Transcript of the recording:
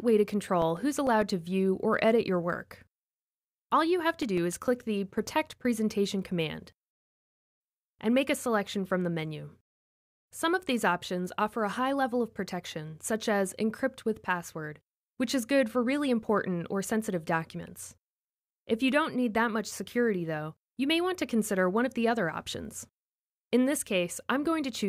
way to control who's allowed to view or edit your work. All you have to do is click the Protect Presentation command and make a selection from the menu. Some of these options offer a high level of protection, such as encrypt with password, which is good for really important or sensitive documents. If you don't need that much security, though, you may want to consider one of the other options. In this case, I'm going to